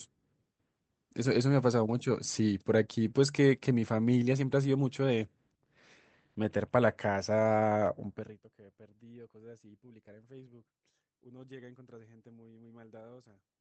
Eso, eso me ha pasado mucho. Sí, por aquí, pues que, que mi familia siempre ha sido mucho de... meter para la casa un perrito que ve perdido, cosas así, y publicar en Facebook, uno llega a encontrarse gente muy, muy maldadosa.